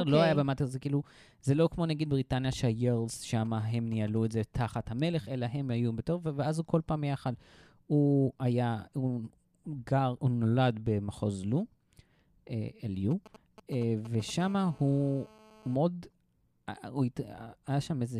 okay. לא אוקיי. היה במטה, זה כאילו, זה לא כמו נגיד בריטניה שהיירלס, שם, הם ניהלו את זה תחת המלך, אלא הם היו בטוב, ואז הוא כל פעם יחד, הוא היה, הוא גר, הוא נולד במחוז לו, אה, אליו, אה, ושם הוא מאוד, אה, הוא, היה שם